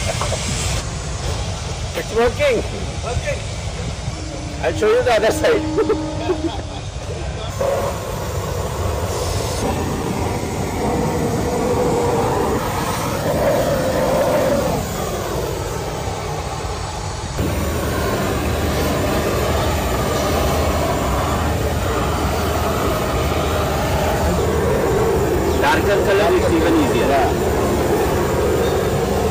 it's working. Working. I'll show you the other side. darker color, it's even easier. Yeah.